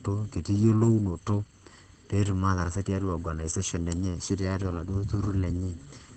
enkiti yiolounoto petum atasai tiatua organisation enye ashu tiatua oladuo turur lenye ,